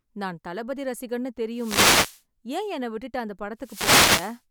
நான் தளபதி ரசிகன்னு தெரியும்ல, ஏன் என்ன விட்டுட்டு அந்த படத்துக்குப் போனீங்க?